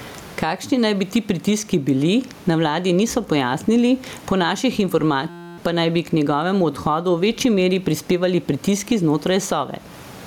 Kakšni naj bi ti pritiski bili, na vladi niso pojasnili, po naših informacijah pa naj bi k njegovemu odhodu v večji meri prispevali pritiski znotraj Sove.